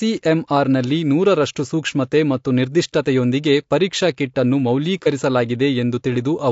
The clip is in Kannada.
ಐಸಿಎಂಆರ್ ನಲ್ಲಿ ನೂರರಷ್ಟು ಸೂಕ್ಷ್ಮತೆ ಮತ್ತು ನಿರ್ದಿಷ್ಟತೆಯೊಂದಿಗೆ ಪರೀಕ್ಷಾ ಕಿಟ್ ಅನ್ನು ಮೌಲ್ಯೀಕರಿಸಲಾಗಿದೆ ಎಂದು ತಿಳಿದು